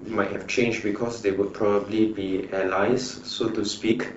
might have changed because they would probably be allies so to speak